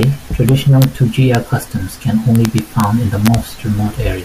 traditional Tujia customs can only be found in the most remote